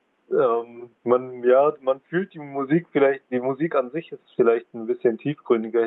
Ähm, man, ja, man fühlt die Musik vielleicht, die Musik an sich ist vielleicht ein bisschen tiefgründiger,